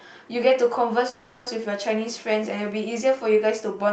you get to converse with your Chinese friends and it will be for you guys to bond